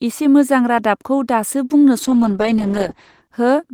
इसे मोजां रादाबखौ दासो बुंनो सम मोनबाय नोंङो हो